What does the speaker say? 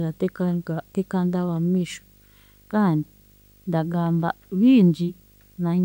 tekaahika tekandaba omu miisho kandi ndagamba bingi, naanyine